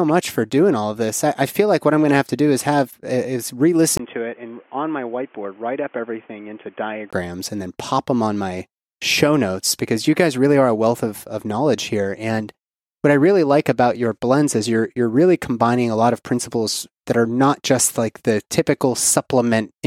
much for doing all of this. I, I feel like what I'm going to have to do is have is re-listen to it and on my whiteboard write up everything into diagrams and then pop them on my show notes because you guys really are a wealth of, of knowledge here. And what I really like about your blends is you're you're really combining a lot of principles that are not just like the typical supplement